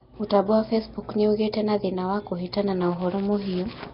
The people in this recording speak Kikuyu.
mutambo wa Facebook ni ugiite na thĩna wa kuhitana na ũhoro muhiu